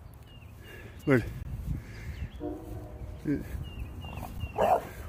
But it,